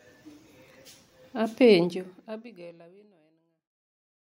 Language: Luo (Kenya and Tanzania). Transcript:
Apenjo, Abigail Awino en ng'a?